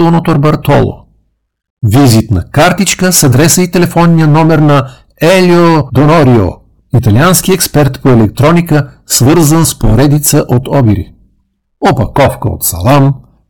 Нотор Бартоло визитна картичка с адреса и телефонния номер на Елио Донорио, италиански експерт по електроника, свързан с поредица от обири. Опаковка от салам.